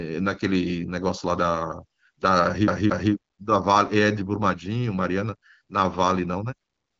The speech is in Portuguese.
Naquele negócio lá da, da, Ri- da Vale, é de Brumadinho, Mariana, na Vale, não, né?